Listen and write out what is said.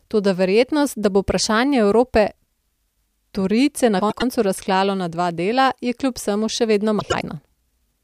Toda verjetnost, da bo vprašanje Evrope torijce na koncu razklalo na dva dela, je kljub vsemu še vedno majhna.